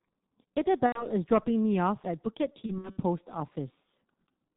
Idabelle is dropping me off at Bukit Timah Post Office